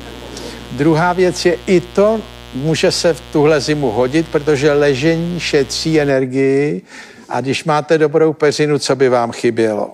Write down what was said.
Druhá věc je i to, může se v tuhle zimu hodit, protože ležení šetří energii a když máte dobrou peřinu, co by vám chybělo?